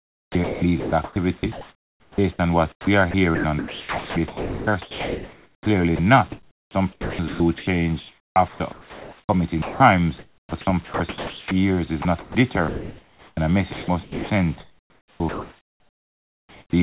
their illegal activities? based on what we are hearing on the streets and based on what we are seeing, clearly not. Some persons do change after committing crimes, but some persons, three years is not a deterrent, and a message must be sent to these